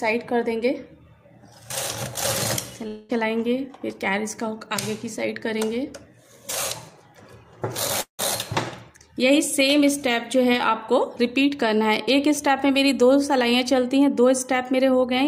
side कर देंगे सिलाई चलाएंगे फिर कैरेज का हुक आगे की साइड करेंगे यही सेम स्टेप जो है आपको रिपीट करना है एक स्टेप में मेरी दो सलाइयाँ चलती हैं दो स्टेप मेरे हो गए हैं